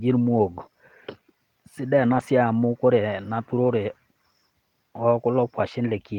lmoogo, kore ena siai amu ore ena turorre oo nkwashen e